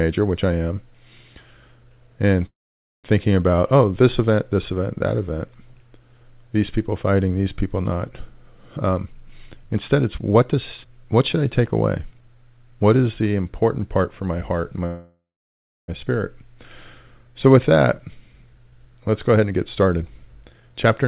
major, which I am, and thinking about, oh, this event, this event, that event, these people fighting, these people not. Um, instead, it's what does what should I take away? What is the important part for my heart and my spirit? So, with that, let's go ahead and get started. Chapter